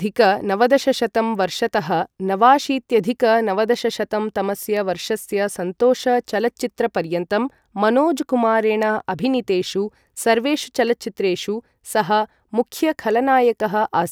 नवदशशतं वर्षतः नवाशीत्यधिक नवदशशतं तमस्य वर्षस्य सन्तोष चलच्चित्रपर्यन्तं मनोजकुमारेण अभिनीतेषु सर्वेषु चलच्चित्रेषु सः मुख्य खलनायकः